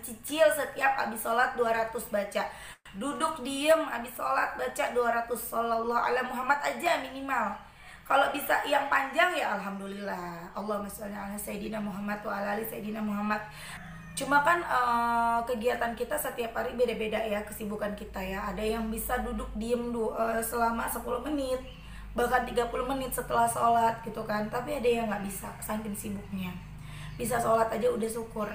dicicil setiap abis sholat 200 baca duduk diem abis sholat baca 200 sholallah ala Muhammad aja minimal kalau bisa yang panjang ya Alhamdulillah allah sholli ala Sayyidina Muhammad wa ala ali Sayyidina Muhammad Cuma kan uh, kegiatan kita setiap hari beda-beda ya kesibukan kita ya. Ada yang bisa duduk diem du uh, selama 10 menit, bahkan 30 menit setelah sholat gitu kan. Tapi ada yang nggak bisa, saking sibuknya. Bisa sholat aja udah syukur,